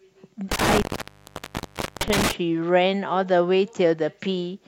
she ran all the way till the P